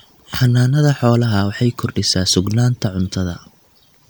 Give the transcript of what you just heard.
Xanaanada xoolaha waxay kordhisaa sugnaanta cuntada.